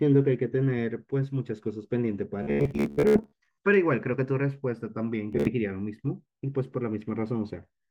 siendo que hay que tener pues muchas cosas pendientes para elegir, pero, pero igual creo que tu respuesta también yo elegiría lo mismo y pues por la misma razón, o sea,